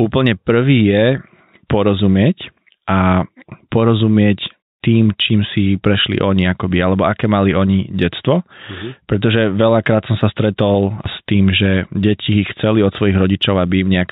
úplne prvý je porozumieť a porozumieť tým, čím si prešli oni akoby, alebo aké mali oni detstvo. Mm-hmm. Pretože veľakrát som sa stretol s tým, že deti ich chceli od svojich rodičov, aby im nejak